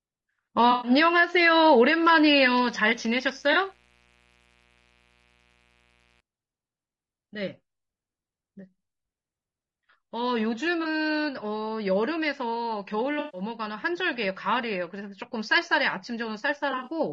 어, 안녕하세요. 오랜만이에요. 잘 지내셨어요? 네. 네. 어, 요즘은, 어, 여름에서 겨울로 넘어가는 한절기예요. 가을이에요. 그래서 조금 쌀쌀해. 아침, 저녁 쌀쌀하고,